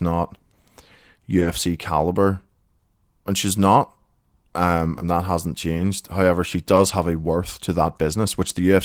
not UFC caliber, and she's not. Um, and that hasn't changed. However, she does have a worth to that business, which the UFC